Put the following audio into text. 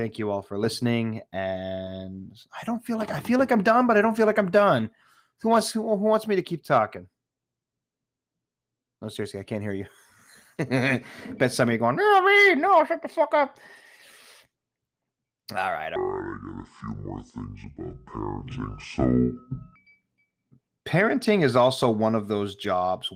thank you all for listening. And I don't feel like I feel like I'm done, but I don't feel like I'm done. Who wants who, who wants me to keep talking? No, seriously, I can't hear you. Bet some of you going, no, me, no, shut the fuck up. All right, all right. I got a few more things about parenting. So, parenting is also one of those jobs